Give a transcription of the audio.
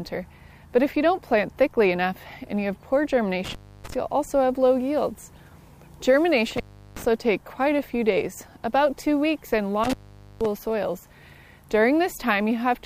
But if you don't plant thickly enough and you have poor germination you'll also have low yields. Germination also take quite a few days, about two weeks and longer soils. During this time, you have